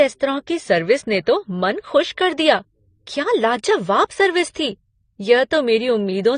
Restaurant की service ने तो मन खुश कर दिया। क्या लाजवाब सर्विस थी। यह तो मेरी उम्मीदों